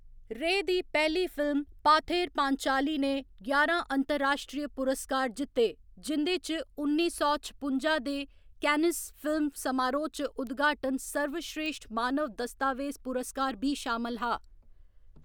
रे दी पैह्‌ली फिल्म, पाथेर पांचाली ने ञारां अंतर्राश्ट्री पुरस्कार जित्ते, जिं'दे च उन्नी सौ छपुंजा दे कैन्नेस फिल्म समारोह्‌‌ च उद्घाटन सर्वश्रेश्ठ मानव दस्तावेज पुरस्कार बी शामल हा।